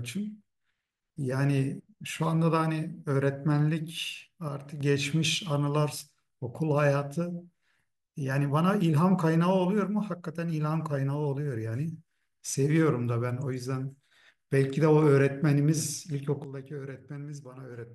Yani şu anda da hani öğretmenlik artı geçmiş anılar, okul hayatı Yani bana ilham kaynağı oluyor mu? Hakikaten ilham kaynağı oluyor yani. Seviyorum da ben o yüzden belki de o öğretmenimiz, ilkokuldaki öğretmenimiz bana öğretmenliği